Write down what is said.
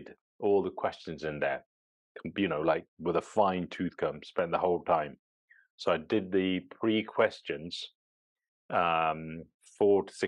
all the questions in there, you know, like with a fine tooth comb. Spent the whole time so I did the pre questions, um, four to